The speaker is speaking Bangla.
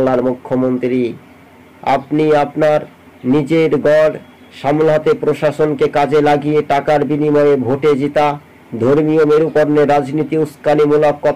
বাংলার মুখ্যমন্ত্রী আপনি আপনার নিজের গড় সামলাতে প্রশাসনকে কাজে লাগিয়ে টাকার বিনিময়ে ভোটে জিতা ধর্মীয় মেরুকর্ণে রাজনীতি উস্কানিমূলক